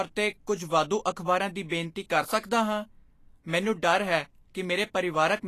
'ਤੇ ਕੁੱਝ ਵਾਧੂ ਅਖ਼ਬਾਰਾਂ ਦੀ ਬੇਨਤੀ ਕਰ ਸਕਦਾ ਹਾਂ? ਮੈਨੂੰ ਡਰ ਹੈ ਕਿ ਮੇਰੇ ਪਰਿਵਾਰਕ